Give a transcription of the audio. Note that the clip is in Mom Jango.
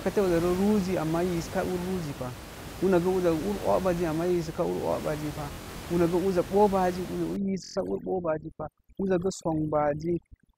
wakati uzarə re ruuzi amma i yiska bonge una uza o'bazzi amma bonge ur o'baazipa uza uza ɓoobanzi amma i yisəka ur ɓoobaazipa, uzagə songbaazi